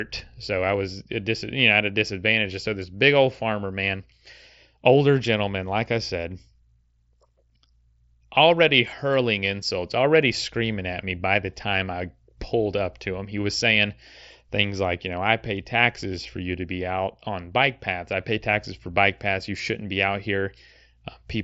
so I was a dis- you know at a disadvantage. So this big old farmer man, older gentleman, like I said, already hurling insults, already screaming at me. By the time I pulled up to him, he was saying things like, you know, I pay taxes for you to be out on bike paths. I pay taxes for bike paths. You shouldn't be out here. Uh, people